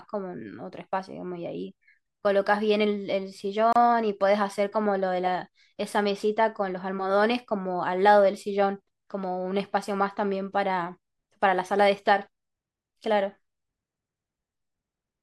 como en otro espacio, digamos, y ahí colocas bien el, el sillón y puedes hacer como lo de la, esa mesita con los almohadones como al lado del sillón, como un espacio más también para, para la sala de estar. Claro,